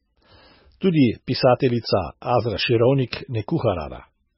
Tudi pisateljica Azra Širovnik ne kuha rada.